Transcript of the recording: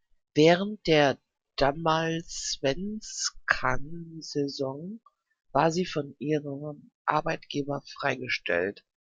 Während der Damallsvenskan-Saison war sie von ihrem Arbeitgeber freigestellt.